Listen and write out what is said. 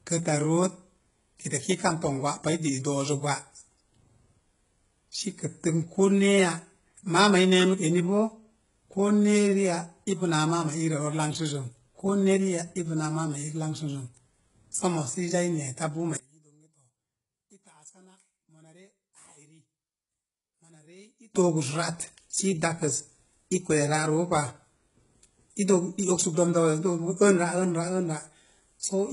Kəta root kitaki i kamkp toms gwa pa i de'es do̱'zə gwa sə i kəptə koo ne̱e̱ya. Maāmā i ne̱e̱mək emi boo koo ne̱e̱riya ipu naa maàma iirə ar lang sissəm, koo ne̱riya ipu naa maáma irrə ar langsizzəm. Somo səi za ne̱e̱ta bumma emi, i dook inge to, i ta'aska na mona ree aa eri, mona ree i toogəs rat sə i dakəs, i kwees ra too pa. I dook i oksək domda oza sə dook bonge əən ra əən ra'. So